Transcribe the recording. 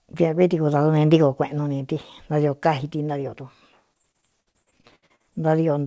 kudadu ne ntíko kueꞌnu ni tí ntádio káxi ti ntádio du ntádio